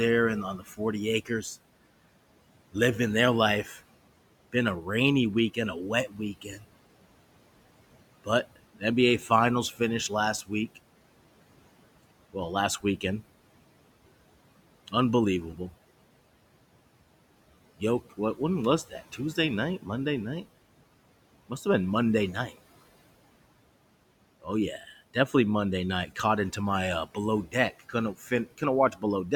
there and on the 40 acres living their life. Been a rainy weekend, a wet weekend. But the NBA Finals finished last week. Well, last weekend. Unbelievable. Yoke, what when was that? Tuesday night, Monday night? Must have been Monday night. Oh yeah, definitely Monday night. Caught into my uh, below deck. Couldn't fin- couldn't watch below deck